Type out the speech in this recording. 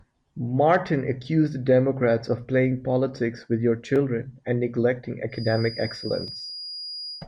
Martin accused the Democrats of "playing politics with your children" and "neglecting academic excellence.